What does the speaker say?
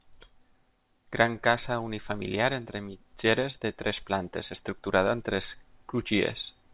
Gran casa unifamiliar entre mitgeres de tres plantes, estructurada en tres crugies.